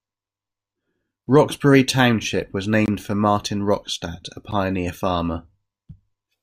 Rocksbury Township was named for Martin Rockstad, a pioneer farmer.